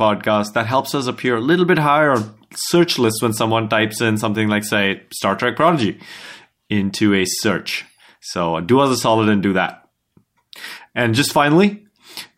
podcast. That helps us appear a little bit higher on search lists when someone types in something like, say, Star Trek Prodigy into a search. So do us a solid and do that. And just finally,